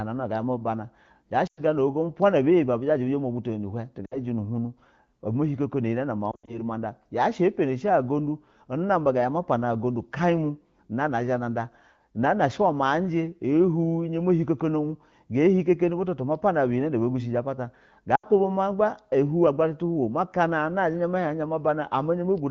ga zha ma bana yashɛ gona ojogo upa naba yabi bizha buma butano nu hun go jijɛ nu hunu ama hikoko na iyɛ na mau mɛ mɛ zha yada yashɛ apanɛ shɛ a ugundu izhɛ mapana ugundu ukai mi ga zha ma pana an nana a zhana da na na shɛ uwɛ ma aji a hwi izha ma hin kon un ga hin kani butu butu mo pane bu iyɛ na ba gushɛji a pata ga kubi ma gba a huw an gbarɛ tu huwowu ma kanana a ama izha ma bana ama wama ma gurɛ